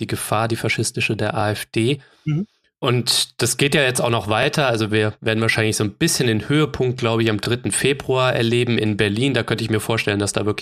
die Gefahr, die faschistische der AfD. Mhm. Und das geht ja jetzt auch noch weiter. Also wir werden wahrscheinlich so ein bisschen den Höhepunkt, glaube ich, am 3. Februar erleben in Berlin. Da könnte ich mir vorstellen, dass da wirklich